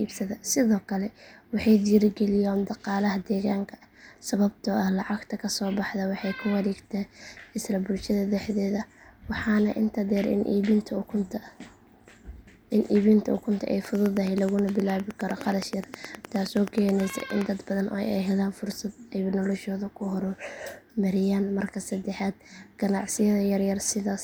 iibsada sidoo kale waxay dhiirigeliyaan dhaqaalaha deegaanka sababtoo ah lacagta ka soo baxda waxay ku wareegtaa isla bulshada dhexdeeda waxaana intaa dheer in iibinta ukunta ay fududahay laguna bilaabi karo qarash yar taasoo keenaysa in dad badan ay helaan fursad ay noloshooda ku horumariyaan marka saddexaad ganacsiyada yaryar sidaas